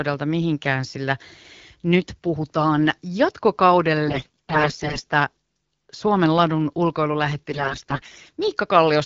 taidolta mihinkään, sillä nyt puhutaan jatkokaudelle pääseestä Suomen ladun ulkoilulähettiläästä Miikka Kalliosta,